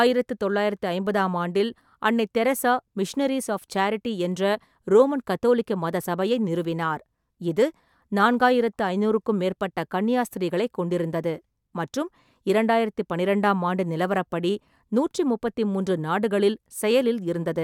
ஆயிரத்து தொள்ளாயிரத்து ஐம்பதாம் ஆண்டில், அன்னை தெரசா மிஷனரீஸ் ஆஃப் சேரிட்டி என்ற ரோமன் கத்தோலிக்க மத சபையை நிறுவினார், இது நான்காயிரத்து ஐநூறுக்கும் மேற்பட்ட கன்னியாஸ்திரிகளைக் கொண்டிருந்தது மற்றும் இரண்டாயிரத்து பன்னிரெண்டாம் ஆண்டு நிலவரப்படி நூற்றி முப்பத்தி மூன்று நாடுகளில் செயலில் இருந்தது.